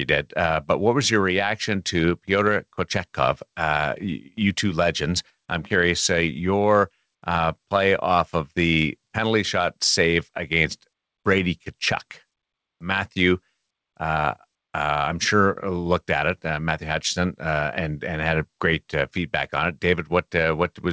you did. but what was your reaction to Pyotr Kochetkov, you, you two legends? I'm curious your play off of the penalty shot save against Brady Tkachuk. Matthew, uh, uh, I'm sure uh, looked at it. Uh, Matthew Hutchison uh, and and had a great uh, feedback on it. David, what what was